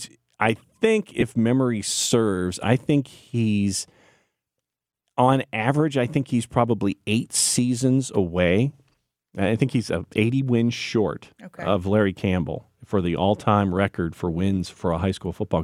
I think if memory serves, I think he's on average, I think he's probably eight seasons away. I think he's uh, 80 wins short okay. of Larry Campbell for the all-time record for wins for a high school football